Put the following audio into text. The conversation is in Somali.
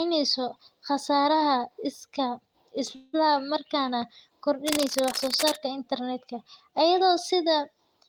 yaraynaysa khasaaraha isla markaana kordhinaysa wax-soo-saarka. Internet-ka